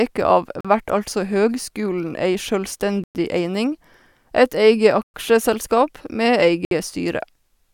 veke av vert altså høgskulen ei sjølvstendig eining, eit eige aksjeselskap med eige styre.